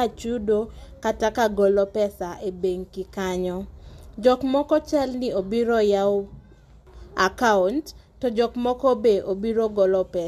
chudo kata ka golo pesa e benki kanyo. Jok moko chalni obiro yawo account to jokmoko be obiro golo